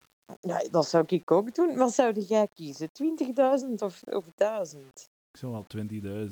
Ja, dat zou ik ook doen. Wat zou jij kiezen? 20.000 of, of 1000? Ik zou wel 20.000